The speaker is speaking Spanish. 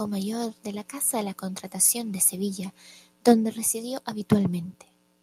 mayor de la Casa de la Contratación de Sevilla, donde residió habitualmente.